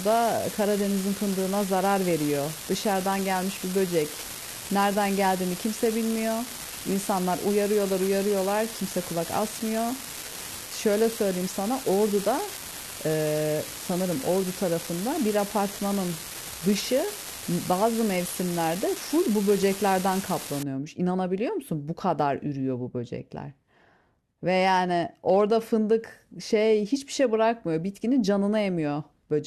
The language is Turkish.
burada Karadeniz'in fındığına zarar veriyor. Dışarıdan gelmiş bir böcek. Nereden geldiğini kimse bilmiyor. İnsanlar uyarıyorlar, uyarıyorlar. Kimse kulak asmıyor. Şöyle söyleyeyim sana, Ordu'da eee, sanırım Ordu tarafında bir apartmanın dışı bazı mevsimlerde full bu böceklerden kaplanıyormuş. İnanabiliyor musun? Bu kadar ürüyor bu böcekler. Ve yani orada fındık şey hiçbir şey bırakmıyor. Bitkinin canını emiyor